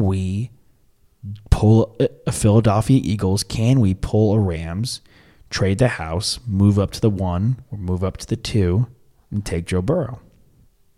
we pull a Philadelphia Eagles? Can we pull a Rams? trade the house, move up to the one or move up to the two, and take Joe Burrow.